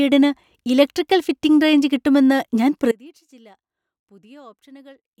വീടിന് electrical fitting range കിട്ടുമെന്ന് ഞാൻ